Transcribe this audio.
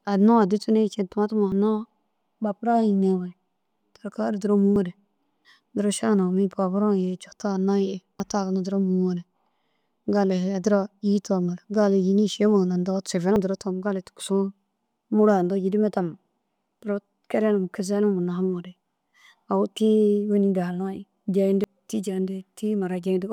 anuu addi duro tunii ciiru tumatuma hinnoo bapura. Toko ru duro mûmoore duro paburo ye coto ana ye ina ta ginna duro mûmore gali adira îyi tomore gali yîni šima ginna ntoo sefenim gonum duro tom gali tigisoo mulu ai ntoo yîrime tam duro kelenim kizenim nahaɲore. Au tîi wîni daha jeyintig tîi mura jeyintig.ôwol